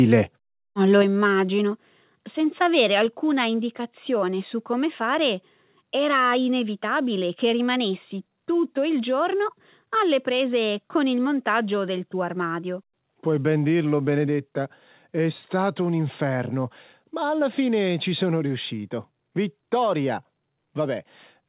Lo immagino. Senza avere alcuna indicazione su come fare, era inevitabile che rimanessi tutto il giorno alle prese con il montaggio del tuo armadio. Puoi ben dirlo, Benedetta. È stato un inferno, ma alla fine ci sono riuscito. Vittoria! Vabbè,